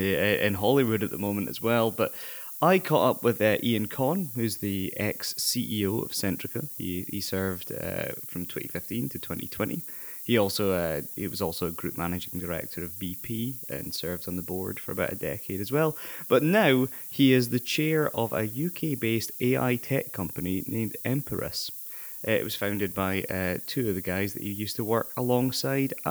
the in Hollywood at the moment as well. But I caught up with uh, Iain Conn, who's the ex CEO of Centrica. He he served uh, from 2015 to 2020. He also uh, he was also a group managing director of BP and served on the board for about a decade as well. But now he is the chair of a UK-based AI tech company named Empress. Uh, it was founded by uh, two of the guys that he used to work alongside